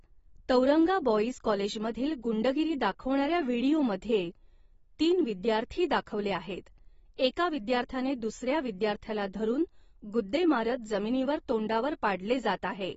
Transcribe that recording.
Tauranga boys कॉलेजमधील गुंडगिरी दाखवणाऱ्या व्हिडिओमध्ये तीन विद्यार्थी दाखवले आहेत, एका विद्यार्थ्याने दुसऱ्या विद्यार्थ्याला धरून, गुद्दे मारत जमिनीवर तोंडावर पाडले जात आहे.